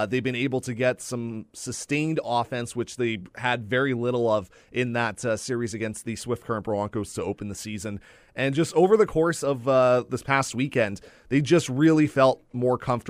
they've been able to get some sustained offense, which they had very little of in that uh, series against the Swift Current Broncos to open the season. And just over the course of uh, this past weekend, they just really felt more comfortable